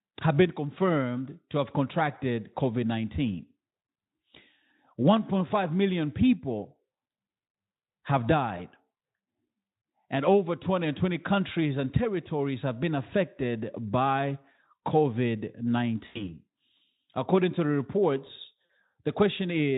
have been confirmed to have contracted COVID 19. 1.5 million people have died. And over 20 and 20 countries and territories have been affected by COVID 19. According to the reports, the question